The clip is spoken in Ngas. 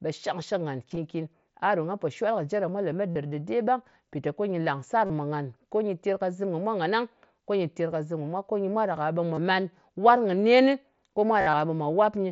ɓe shangshɨk ngan nkin-kin. A ɗo nga po shwal kɨ yɨlse fana lemet dɨr dɨde ɓang. Mpì ko nyɨ làngsar mwà ngan. Ko nyɨ terkazɨm kɨ mwa ngannang. Ko nyɨ terkazɨm kɨ mwa. Ko nyɨ mwa ɗak-a ɓe mwa man warn kɨ nenɨ. Ko mwa ɗak-a ɗa mwa wap nyɨ.